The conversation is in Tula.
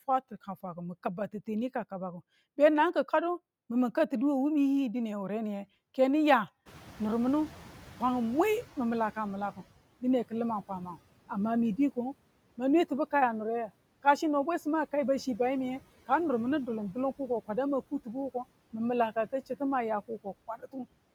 fwa tikafweki̱. mi kaba ti tene ka kabaku be nan ki kadu min mi kadu we yi dine wureniye keni ya nur minu kwang mwe mi̱ mi̱la ka milaku dine kilimang kwamang a mami diko man nwe tibu kayan nure, kachi no bwesimu a kai ba chi bayim yin kang nur minu dulum dulum kuko kwadu ma ko tibu wuko, mi mila ka chitu ma ya ngi kuko kwaditu